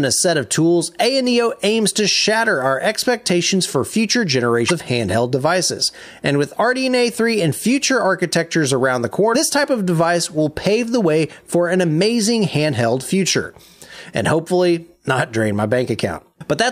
a set of tools, Ayaneo aims to shatter our expectations for future generations of handheld devices. And with RDNA 3 and future architectures around the corner, this type of device will pave the way for an amazing handheld future. And hopefully, not drain my bank account. But that's